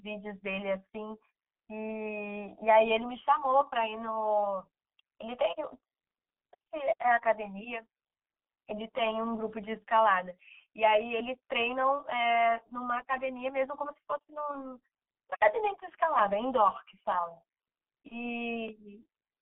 vídeos dele assim, e, e aí ele me chamou pra ir no. Ele tem, não sei se é academia, ele tem um grupo de escalada. E aí eles treinam é, numa academia mesmo, como se fosse num, numa academia de escalada, indoor que fala. E